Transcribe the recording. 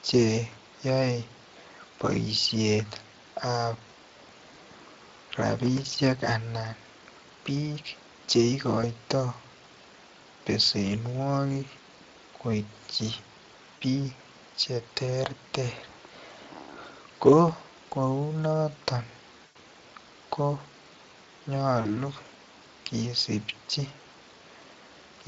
cheyae baishet ab rabishek anan bik cheikoitoi besenwagik koityin bik cheterter ko kounoton konyalu kesibchi